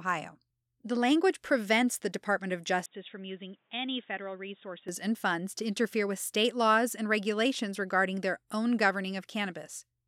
Ohio. The language prevents the Department of Justice from using any federal resources and funds to interfere with state laws and regulations regarding their own governing of cannabis.